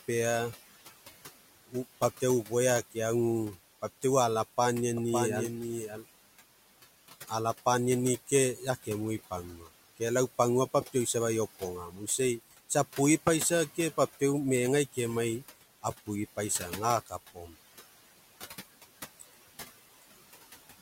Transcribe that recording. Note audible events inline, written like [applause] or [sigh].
agepea, papiau ufuai akeagu, papiauala panianni'i, [hesitation] ala- paniani ke akemue ei pagua ke lau eu pagua papiaui safa, iopgamo. Isa ai isa apuipaisa kepapiau me'egai kemai, apui paisa ga akaoma.